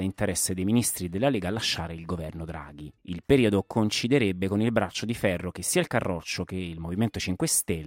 interesse dei ministri della Lega a lasciare il governo Draghi. Il periodo coinciderebbe con il braccio di ferro che sia il Carroccio che il Movimento 5 Stelle